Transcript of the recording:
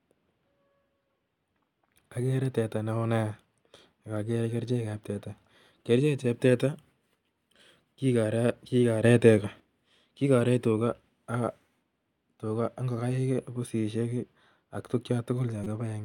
Akere teta neo nia ak akere kerichek ab teta. Kerichek chu eb teta kigore tuga, ngokaik, pusisiek ak tukyan tugul chon kiboe en